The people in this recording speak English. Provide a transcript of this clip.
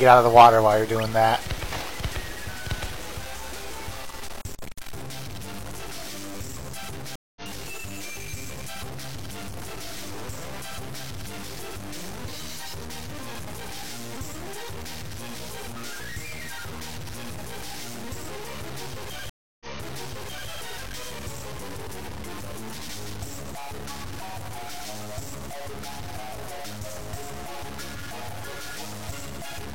get out of the water while you're doing that.